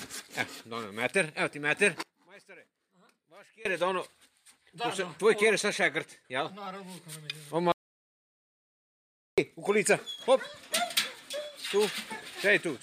Evo, donio meter. Evo ti meter. Majstore, Aha. vaš kjer je dono... Da, da. Tvoj kjer je sad šegrt, jel? Naravno, On Aki, u kolica. Hop. Tu. Sve tu,